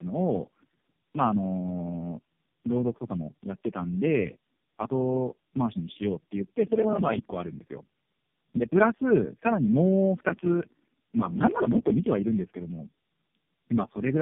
うのをまああの朗読とかもやってたんで後回しにしようって言ってそれはまあ1個あるんですよでプラスさらにもう2つまあなんならもっと見てはいるんですけどもまあそれぐら